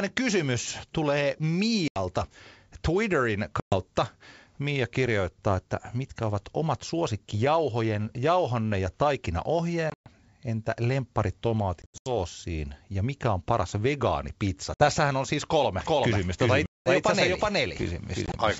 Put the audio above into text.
kysymys tulee Mialta Twitterin kautta. Mia kirjoittaa, että mitkä ovat omat suosikkijauhojen, jauhonne ja taikinaohjeenne? Entä lempparitomaatit soossiin ja mikä on paras vegaanipizza? Tässähän on siis kolme kysymystä tai itse jopa neljä kysymystä. Aika